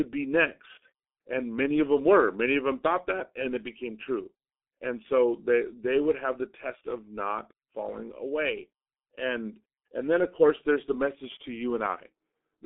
be next. And many of them were. Many of them thought that, and it became true. And so they, they would have the test of not falling away. And and then of course there's the message to you and I.